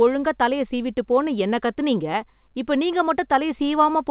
ஒழுங்கா தலைய சீவிட்டு போன்னு என்னக் கத்துனீங்க... இப்போ நீங்க மட்டும் தலைய சீவாம